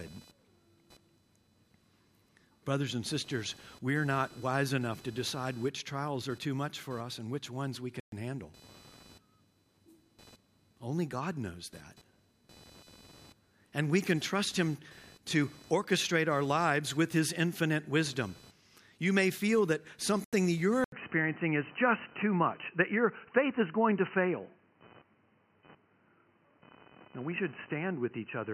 Brothers and sisters, we're not wise enough to decide which trials are too much for us and which ones we can handle. Only God knows that. And we can trust Him to orchestrate our lives with His infinite wisdom. You may feel that something that you're experiencing is just too much, that your faith is going to fail. Now, we should stand with each other